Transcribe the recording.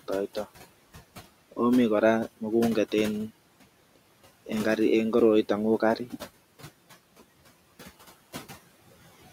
lebenditoitoi akomi kora mugombet eng koroito uu kariit.